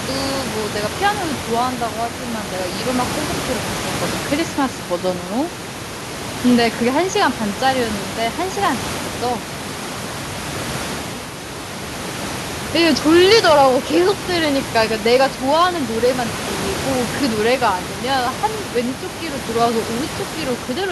나도 뭐 내가 피아노를 좋아한다고 하지만 내가 이루마 콘서트를 갔었거든. 크리스마스 버전으로. 근데 그게 한시간 반짜리였는데 한시간 잤어. 이게 졸리더라고. 계속 들으니까. 그러니까 내가 좋아하는 노래만 들리고 그 노래가 아니면 한 왼쪽 귀로 들어와서 오른쪽 귀로 그대로